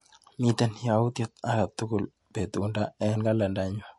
Miite yautyet akatukul betunda eng kalendainyu.